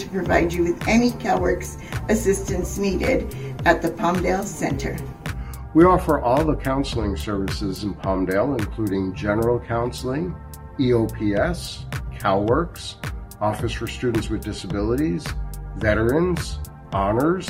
to provide you with any CalWORKS assistance needed at the Palmdale Center. We offer all the counseling services in Palmdale, including general counseling, EOPS, CalWORKS, Office for Students with Disabilities, Veterans, Honors,